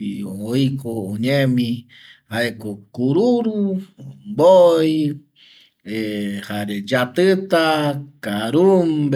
oiko oñemi jaeko kururu, mboi eh jare yatita, kariumbe,